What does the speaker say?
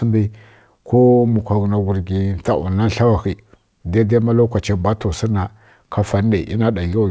mbwi ko mbi kwa ghǝna ghurgi ntau na tlau khi ma daidai lokachiyai mbwa ta wsu rǝ na ka fanǝ nai ˈyina ɗa glau